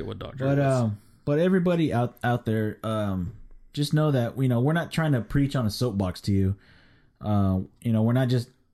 what doctor. But um, but everybody out out there, um, just know that you know we're not trying to preach on a soapbox to you. Uh, you know we're not just